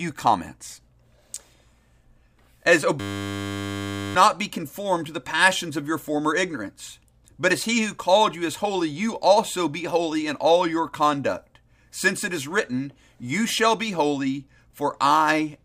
comments. As obedient not be conformed to the passions of your former ignorance. But as he who called you is holy, you also be holy in all your conduct. Since it is written, You shall be holy, for I